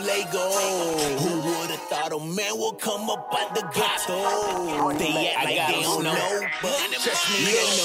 Lego. Who would've thought a man would come up out the ghetto? They act like they don't know, but trust me, they